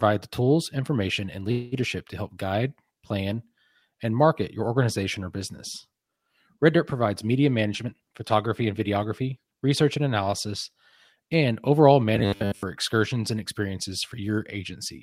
provide the tools, information, and leadership to help guide, plan, and market your organization or business. Red Dirt provides media management, photography and videography, research and analysis, and overall management for excursions and experiences for your agency.